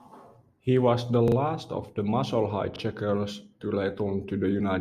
He was the last of the muscle hijackers to return to the United